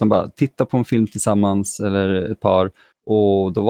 utan bara titta på en film tillsammans eller ett par. Och då